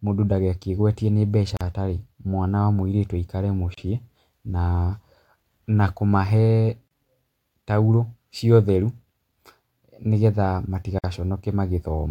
mũndũ ndagakĩgũatie atĩ nĩ mbeca atarĩ, mwana wa mũirĩtu aikare mũciĩ. Na kũmahe taurũ cia ũtheru nĩgetha matigaconoke magĩthoma.